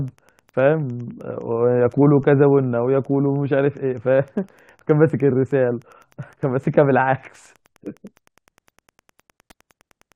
فاهم ويقول كذا وإن ويقول مش عارف ايه فاهم كان ماسك الرساله كان ماسكها بالعكس